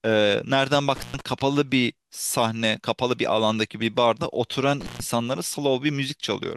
e, nereden baksan kapalı bir sahne, kapalı bir alandaki bir barda oturan insanlara slow bir müzik çalıyorum.